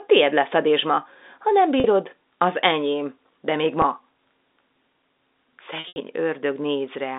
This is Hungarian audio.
tiéd lesz a dézsma. Ha nem bírod, az enyém, de még ma. Szegény ördög néz